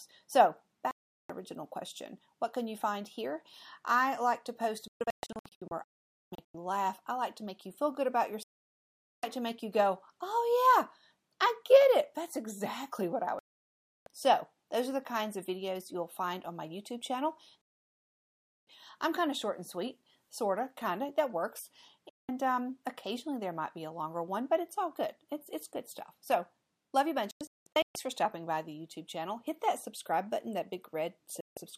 So, back original question what can you find here? I like to post motivational humor. I like to make you laugh. I like to make you feel good about yourself. like to make you go, oh yeah, I get it. That's exactly what I was So, those are the kinds of videos you'll find on my YouTube channel. I'm kind of short and sweet, sorta, kinda. That works. And um, occasionally there might be a longer one, but it's all good. It's it's good stuff. So, love you bunches. Thanks for stopping by the YouTube channel. Hit that subscribe button, that big red says subscribe